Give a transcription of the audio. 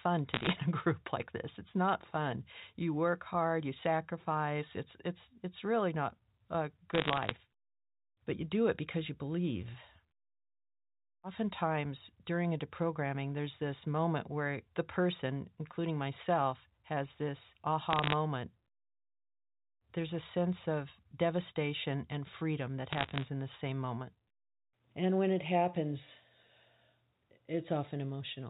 fun to be in a group like this. It's not fun. You work hard, you sacrifice. It's, it's, it's really not a good life. But you do it because you believe. Oftentimes during a deprogramming, there's this moment where the person, including myself, has this aha moment. There's a sense of devastation and freedom that happens in the same moment. And when it happens, it's often emotional.